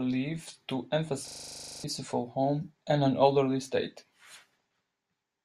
believed to emphasize peaceful home and an orderly state.